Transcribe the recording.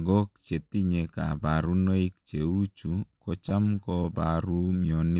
lagook chetinyee kabarunoik cheuu chuu kocham koparuu mionotok